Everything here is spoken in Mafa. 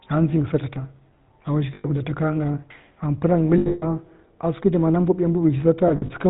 a nzinga sata zhikle gadataka hanga a gada pirang millinga skwi indi mana mbibi mbibi